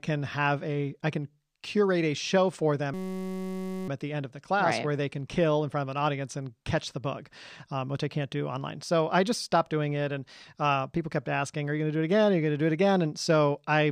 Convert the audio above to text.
can have a I can curate a show for them at the end of the class right. where they can kill in front of an audience and catch the bug, um, which I can't do online. So I just stopped doing it, and uh, people kept asking, "Are you going to do it again? Are you going to do it again?" And so I